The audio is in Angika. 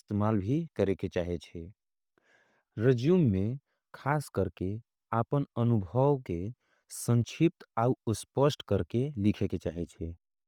इस्तिमाल भी करें के चाहे जेए। में खास करके आपन अनुभाव के संचिप्त और उस्पोस्ट करके लिखें के चाहे जेए।